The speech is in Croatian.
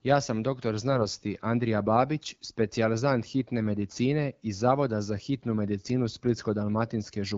Ja sam doktor znanosti Andrija Babić, specijalizant hitne medicine i Zavoda za hitnu medicinu Splitsko-dalmatinske